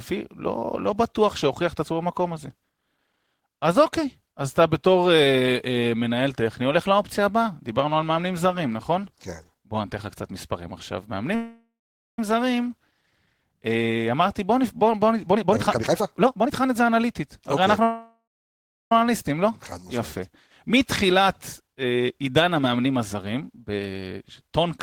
התקפי, לא, לא בטוח שהוכיח את עצמו במקום הזה. אז אוקיי, אז אתה בתור אה, אה, מנהל טכני הולך לאופציה הבאה, דיברנו על מאמנים זרים, נכון? כן. בוא נתן לך קצת מספרים עכשיו. מאמנים זרים, אה, אמרתי בוא, נפ... בוא, בוא, בוא, בוא נטחן... מכבי חיפה? לא, בוא נתחן את זה אנליטית. אוקיי. הרי אנחנו אנליסטים, לא? חד משמעית. יפה. מתחילת אה, עידן המאמנים הזרים, טון